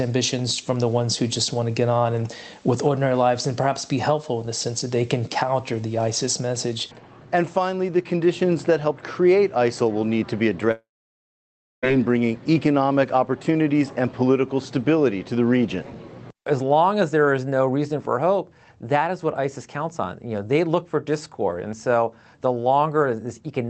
ambitions from the ones who just want to get on and with ordinary lives and perhaps be helpful in the sense that they can counter the ISIS message. And finally, the conditions that helped create ISIL will need to be addressed. mean bringing economic opportunities and political stability to the region. As long as there is no reason for hope, that is what ISIS counts on. You know, they look for discord. And so the longer this